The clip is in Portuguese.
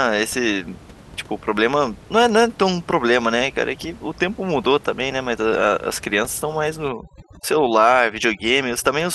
esse, tipo, o problema, não é, não é tão um problema, né, cara, é que o tempo mudou também, né, mas a- a- as crianças estão mais no celular, videogame, os- também os